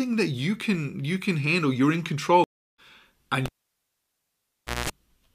thing that you can you can handle, you're in control and